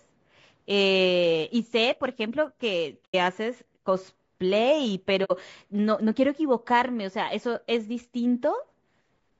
eh, y sé, por ejemplo, que, que haces cosplay, pero no, no quiero equivocarme, o sea, ¿eso es distinto?